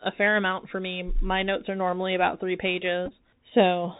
a fair amount for me. My notes are normally about three pages, so